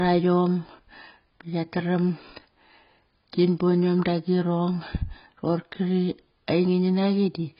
para yom. Yataram gin bonion dagirong ror kari i ainge ngi naqi di